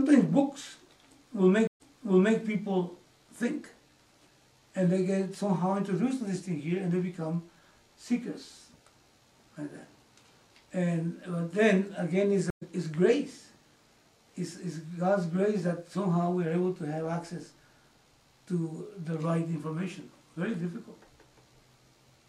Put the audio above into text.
Sometimes books will make people think, and they get somehow introduced to this thing here, and they become seekers, like that. And but then again, is is grace. It's, it's God's grace that somehow we're able to have access to the right information. Very difficult.